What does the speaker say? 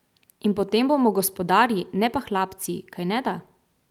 In potem bomo gospodarji, ne pa hlapci, kajneda?